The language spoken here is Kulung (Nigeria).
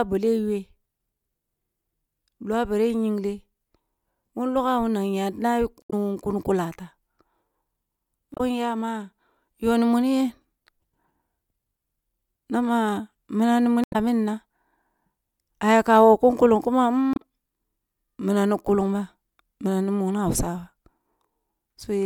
bole yauwe, luah bole nyia le boh nlogha wun na nya nabi mumwun kun kun kullata, wun ya ma y oni muni yen? Nama minam ni muni ɓaminan, ayaka wokkun kullung kuma mm minam ni kullung ba minam ni muni hausawa so